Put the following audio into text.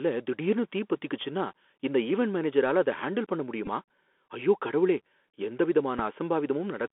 திடீர்னு தீ பத்திக்கிச்சுன்னா இந்த ஈவென்ட் மேனேஜரால அதை ஹேண்டில் பண்ண முடியுமா? ஐயோ, கடவுளே! எந்த விதமான அசம்பாவிதமும்